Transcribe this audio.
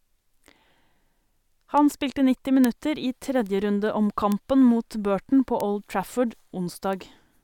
Han spilte 90 minutter i 3. runde-omkampen mot Burton på Old Trafford onsdag.